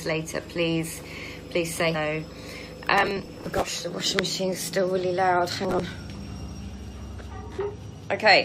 later, please, please say hello. Um, oh gosh, the washing machine is still really loud. Hang on. Okay,